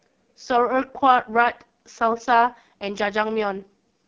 Sauerkraut Salsa and Jajangmyeon